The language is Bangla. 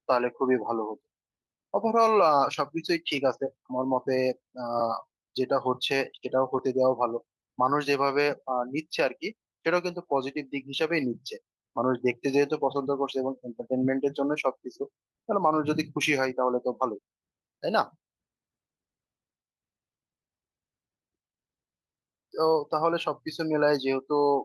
তাহলে খুবই ভালো হতো ওভারঅল সবকিছুই ঠিক আছে আমার মতে আহ যেটা হচ্ছে সেটাও হতে দেওয়া ভালো মানুষ যেভাবে আহ, নিচ্ছে আর কি সেটাও কিন্তু পজিটিভ দিক হিসাবেই নিচ্ছে মানুষ দেখতে যেহেতু পছন্দ করছে এবং এন্টারটেনমেন্টের জন্য সবকিছু তাহলে মানুষ যদি খুশি হয় তাহলে তো ভালো তাই না তো তাহলে সবকিছু মিলাই যেহেতু